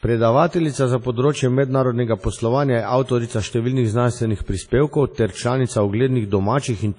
Predavateljica za področje mednarodnega poslovanja je avtorica številnih znanstvenih prispevkov ter članica uglednih domačih in